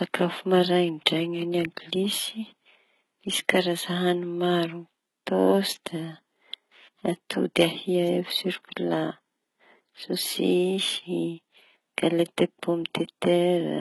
Sakafo maraindraiña ny angilisy misy karaza hañina, tôsta, atody ahia efo siry pilat, sôsisy, galety de pôma de tera,